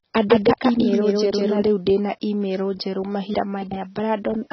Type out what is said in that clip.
Andĩka e-mail njerũ na rĩu ndĩ na e-mail njerũ mahinda maya Brandon